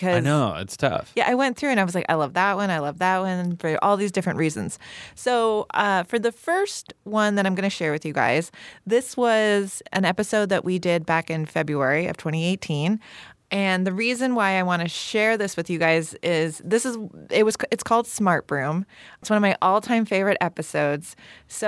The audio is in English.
because I know, it's tough. Yeah, I went through and I was like, I love that one, I love that one for all these different reasons. So uh, for the first one that I'm gonna share with you guys, this was an episode that we did back in February of 2018. And the reason why I want to share this with you guys is this is it was it's called Smart Broom. It's one of my all-time favorite episodes.